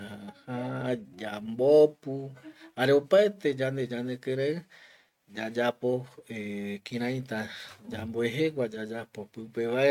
ñapijaja, yambopu jare eopaete yande ñanekirei yayapo kiraita yamboejegua yayapo pipe